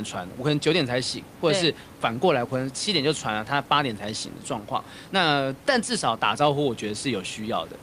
传，我可能九点才醒，或者是反过来，可能七点就传了，他八点才醒的状况。那但至少打招呼，我觉得是有需要的。